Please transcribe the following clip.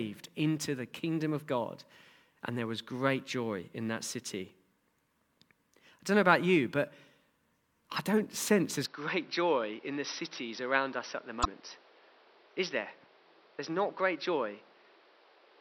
into the kingdom of God. And there was great joy in that city. I don't know about you, but I don't sense there's great joy in the cities around us at the moment. Is there? There's not great joy.